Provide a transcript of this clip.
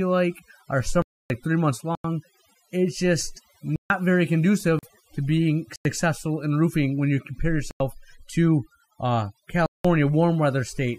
like. Our summer's like three months long. It's just not very conducive to being successful in roofing when you compare yourself to uh, California, warm weather states,